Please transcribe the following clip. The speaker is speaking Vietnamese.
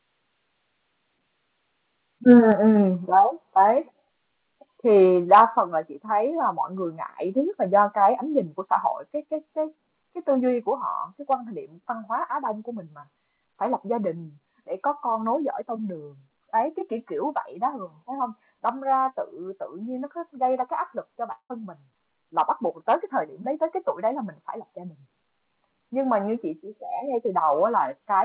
Ừ, ừ, đấy, đấy. Thì đa phần là chị thấy là mọi người ngại thứ nhất là do cái ánh nhìn của xã hội, cái cái cái cái tư duy của họ, cái quan niệm văn hóa Á Đông của mình mà phải lập gia đình để có con nối dõi tông đường. Đấy, cái kiểu kiểu vậy đó Hường, thấy không? Đâm ra tự tự nhiên nó có gây ra cái áp lực cho bản thân mình là bắt buộc tới cái thời điểm đấy tới cái tuổi đấy là mình phải lập gia đình nhưng mà như chị chia sẻ ngay từ đầu á là cái việc